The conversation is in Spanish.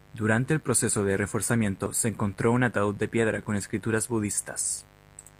Durante el proceso de reforzamiento, se encontró un ataúd de piedra con escrituras budistas.